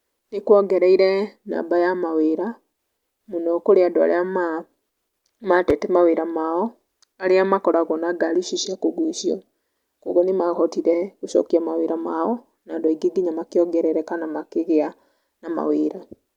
nĩkwongereire namba ya mawĩra mũno kurĩ andũ arĩa matete mawĩra mao, arĩa makoragwo na ngari ici cia kũgucia, koguo nĩmahotire gũcokia mawĩra ma o, na andũ aingĩ nginya makĩongerereka na makĩgĩa na mawĩra.